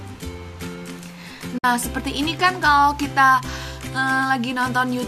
Nah, seperti ini kan kalau kita uh, lagi nonton